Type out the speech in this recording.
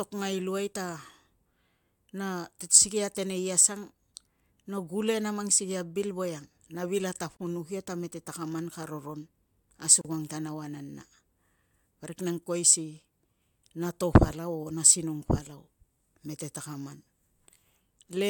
atokngai luai ta si sikei a teneias ang na gule na mang sikei a bil voiang na vil atapunuk ia ta mete takaman ka roron asukang ta nau a nana. Parik na angkuai si na to palau o na sinong palau mete takaman, le